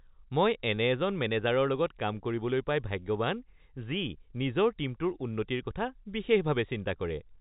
মই এনে এজন মেনেজাৰৰ লগত কাম কৰিবলৈ পাই ভাগ্যৱান যি নিজৰ টীমটোৰ উন্নতিৰ কথা বিশেষভাৱে চিন্তা কৰে।